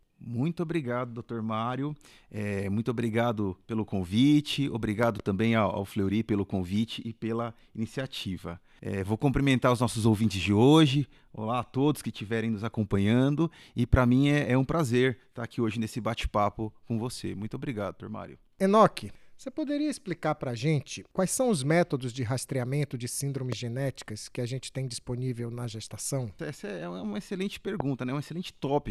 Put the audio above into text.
Muito obrigado, doutor Mário. É, muito obrigado pelo convite. Obrigado também ao, ao Fleury pelo convite e pela iniciativa. É, vou cumprimentar os nossos ouvintes de hoje. Olá a todos que estiverem nos acompanhando. E para mim é, é, um prazer estar aqui hoje nesse bate-papo com você. Muito obrigado, doutor Mário. Enoque, você poderia explicar para a gente quais são os métodos de rastreamento de síndromes genéticas que a gente tem disponível na gestação? Essa é uma excelente pergunta, né? Um excelente tópico,